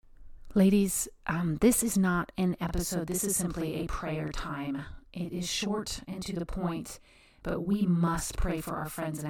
Ladies, um, this is not an episode. This is simply a prayer time. It is short and to the point, but we must pray for our friends in